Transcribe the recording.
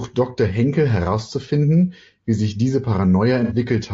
Doktor Henkel herauszufinden, wie sich diese Paranoia entwickelt